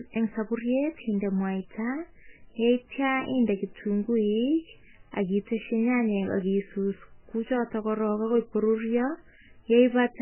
eng saburyet, inde mwaita, inde kitunguik AK iteshi nyanyek korok AK isus korok neityo